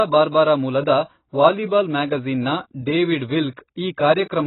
Barbara ಮೂಲದ volleyball magazine ನ David Wilk ಈ ಕಾರ್ಯಕ್ರಮವನ್ನು